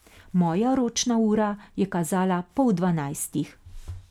Moja ročna ura je kazala pol dvanajstih.